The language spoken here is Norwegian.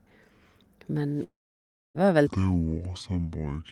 men skeva er vel det ordet som han bruker